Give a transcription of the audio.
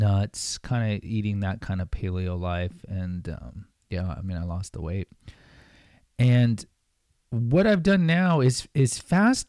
nuts, kind of eating that kind of paleo life. And um, yeah, I mean, I lost the weight. And what I've done now is is fasting